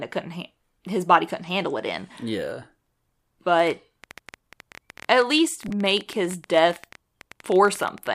that couldn't ha- his body couldn't handle it in. Yeah. But at least make his death for something.